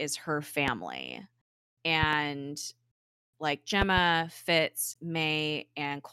is her family. And like Jemma, Fitz, May, and